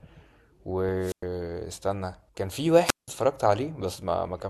واستنى كان في واحد اتفرجت عليه بس ما ما